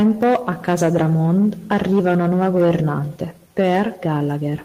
frattempo, a casa Drummond arriva una nuova governante, Pearl Gallagher.